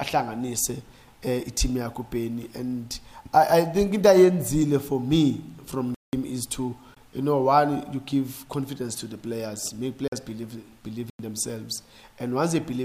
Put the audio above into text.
ahlanganise Eh, iteam yakho Benni and I, I think into zeal for me from game is to you know one you give confidence to the players make players believe believe themselves and once they believe